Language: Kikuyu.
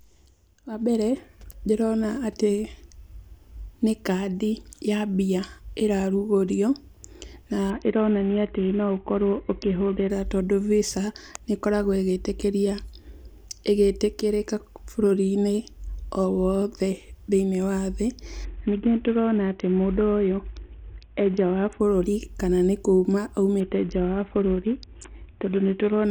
Wa mbere ndĩrona atĩ nĩ kandi ya mbia ĩrarugũrio, ĩronania atĩ no ũkorwo ũkĩhũthĩra tondũ visa nĩ ĩkoragwo ĩgĩtĩkĩria, ĩgĩtĩkĩrĩka bũrũri owothe thĩiniĩ wa thĩ, ningĩ nĩtũrona atĩ mũndũ ũyũ e nja wa bũrũri kana nĩ kuma aumĩte nja wa bũrũri, tondũ nĩ tũrona